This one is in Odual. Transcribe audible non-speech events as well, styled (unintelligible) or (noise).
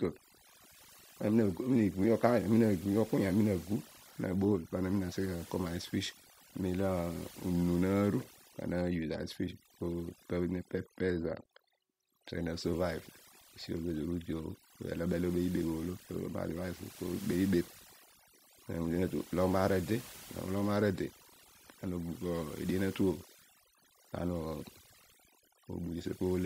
agu meguru okary amina gu megury okunya pana bool amina akwom icefish (unintelligible) ipabho punepel zami tesibho ezor udio ezo lo obele obebh ibebh oolo. bebh ibebh arunu natu. logh maar tade. ana ulogh maar tade. edie natuo pana ouse opobho ole.